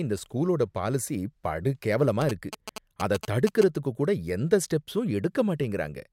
இந்த ஸ்கூலோட பாலிசி படு கேவலமா இருக்கு, அத தடுக்கறதுக்குக் கூட எந்த ஸ்டெப்ஸும் எடுக்க மாட்டேங்கிறாங்க.